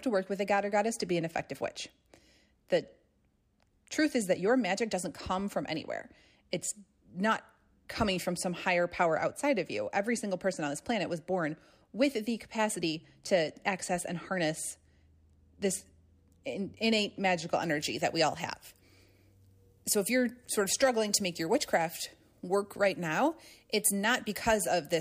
to work with a god or goddess to be an effective witch. The truth is that your magic doesn't come from anywhere. It's not coming from some higher power outside of you. Every single person on this planet was born with the capacity to access and harness this in, innate magical energy that we all have. So if you're sort of struggling to make your witchcraft work right now, it's not because of